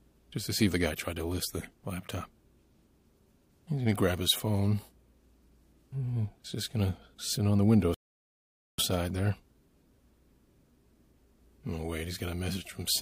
just to see if the guy tried to list the laptop. He's gonna grab his phone. Hmm, he's just gonna sit on the window side there. Oh wait, he's got a message from